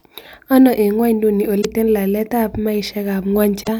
Ano eng' ngw'onyduni olemiten laletab maisyekab ngw'ony chang